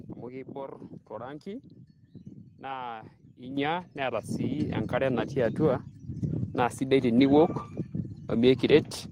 amu kiborr torangi naa inyia neeta sii enkare natii atua naa sidai teniwok amu ekiret